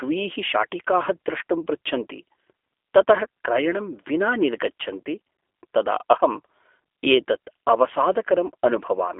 बह्वीः शाटिकाः द्रष्टुं पृच्छन्ति, ततः क्रयणं विना निर्गच्छन्ति तदा अहम् एतत् अवसादकरम् अनुभवामि।